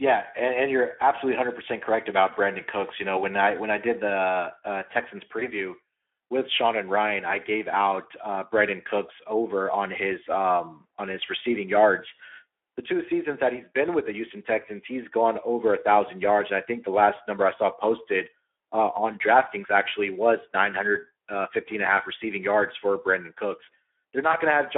Yeah, and, and you're absolutely 100 percent correct about Brandin Cooks. You know, when I when I did the uh, Texans preview with Sean and Ryan, I gave out uh, Brandin Cooks over on his um, on his receiving yards. The two seasons that he's been with the Houston Texans, he's gone over a thousand yards. And I think the last number I saw posted uh, on DraftKings actually was 900 uh, 15 and a half receiving yards for Brandin Cooks. They're not going to have